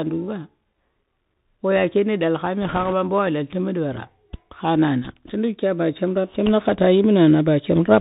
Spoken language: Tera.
ndu̱k ɓa wayang ke nu̱ ndal kha mi khag ɓa mu̱ wa nda tu̱ mu̱t wara kha nana, tu̱ ndu̱k kya ba chem rap chem nu̱ khaata yii mɓu nana ba chem ra